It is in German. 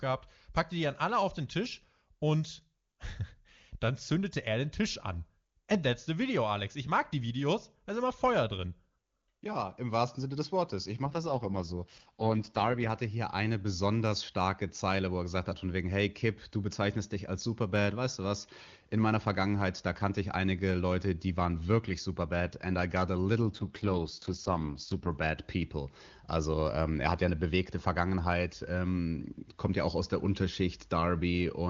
aufgehabt, packte die dann alle auf den Tisch und dann zündete er den Tisch an. And that's the video, Alex. Ich mag die Videos, da ist immer Feuer drin. Ja, im wahrsten Sinne des Wortes. Ich mache das auch immer so. Und Darby hatte hier eine besonders starke Zeile, wo er gesagt hat, von wegen, hey Kip, du bezeichnest dich als Superbad, weißt du was? In meiner Vergangenheit, da kannte ich einige Leute, die waren wirklich Superbad and I got a little too close to some Superbad people. Also ähm, er hat ja eine bewegte Vergangenheit, ähm, kommt ja auch aus der Unterschicht Darby